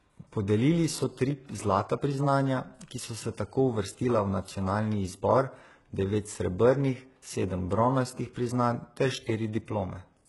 Podelili so tri zlata priznanja, ki so se tako uvrstila v nacionalni izbor, devet srebrnih, sedem bronastih priznanj ter štiri diplome.